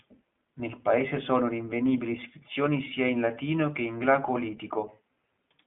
Nel paese sono rinvenibili iscrizioni sia in latino che in glagolitico.